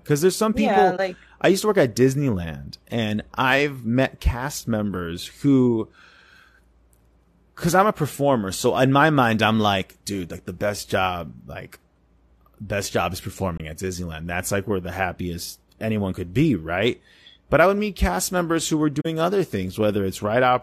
because there's some people yeah, like i used to work at disneyland and i've met cast members who because i'm a performer so in my mind i'm like dude like the best job like best job is performing at disneyland that's like where the happiest anyone could be right but I would meet cast members who were doing other things, whether it's ride